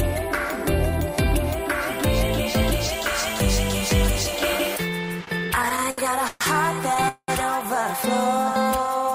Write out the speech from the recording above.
I got a heart that